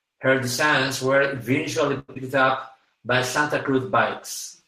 Her designs were eventually picked up by Santa Cruz Bikes.